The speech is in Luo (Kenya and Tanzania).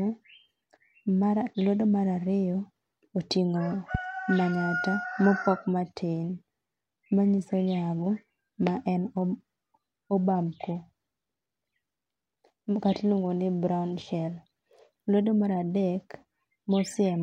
mar lwedo mar ariyo oting'o manyatta mopok matin manyiso yabo maen obamko makata iluongo ni brownshell. Mar adek, mosiemo,